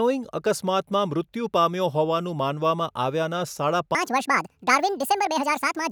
canoeing અકસ્માતમાં મૃત્યુ પામ્યો હોવાનું માનવામાં આવ્યાના સાડા પાંચ વર્ષ બાદ ડાર્વિન ડિસેમ્બર બે હજાર સાતમાં